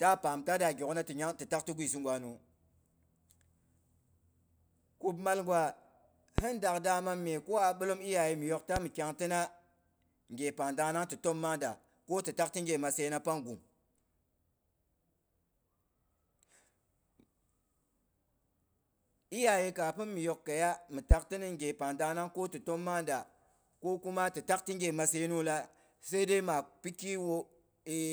Ta paam ta da gyok na ti tak ti gwisi gwaniwu. Kub mal gwa hin dak daman mye ko a bilom iyaye mi yok ta mi kyang tinang he pang dangnang ti tom nang da, ko ti taki nghe masayina pang gung iyaye kapin mi yok kəiya mi tatin ghe pang dangnang ko ti tom mangda ko kuma ti kak ti nghe massayin uwa, sai dai ma pi kiwo